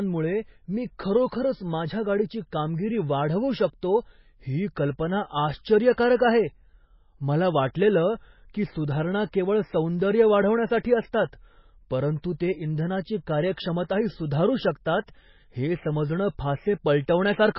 मी खरोखरच माझ्या गाडीची कामगिरी वाढवू शकतो ही कल्पना आश्चर्यकारक आहे. मला वाटलेलं की सुधारणा केवळ सौंदर्य वाढवण्यासाठी असतात, परंतु ते इंधनाची कार्यक्षमताही सुधारू शकतात हे समजणं फासे पलटवण्यासारखं